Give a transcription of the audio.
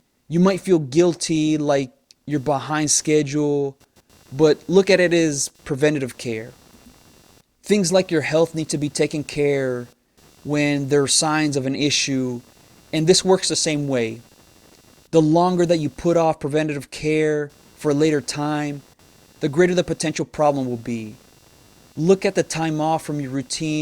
You might feel guilty, like you're behind schedule, but look at it as preventative care. Things like your health need to be taken care when there are signs of an issue, and this works the same way. The longer that you put off preventative care for a later time, the greater the potential problem will be. Look at the time off from your routine